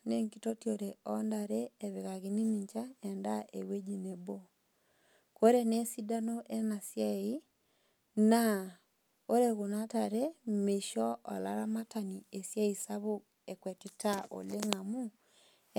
naa enkitotiore o ntare epikakini ninche endaa, ewueji nabo. Ore naa esidano ena siai, naa ore kuna tare, meisho olaramatani esiai sapuk, ekwetitaa oleng' amu,